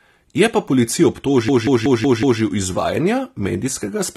Je pa policijo obtožil izvajanja medijskega